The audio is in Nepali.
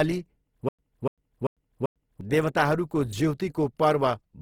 दिवाली वा देवताहरूको ज्योतिको पर्व